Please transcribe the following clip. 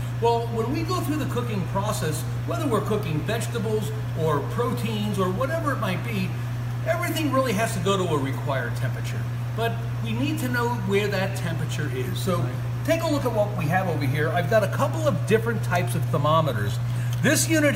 Well, when we go through the cooking process, whether we're cooking vegetables or proteins or whatever it might be, Everything really has to go to a required temperature, but we need to know where that temperature is. So take a look at what we have over here. I've got a couple of different types of thermometers. This unit